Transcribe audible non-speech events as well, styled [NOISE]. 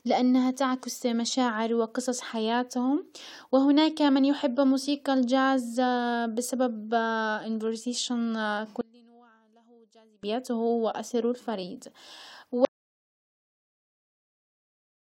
لانها تعكس مشاعر وقصص حياتهم، وهناك من يحب موسيقى الجاز [HESITATION] بسبب [HESITATION] كل نوع له جازبيته واسره الفريد،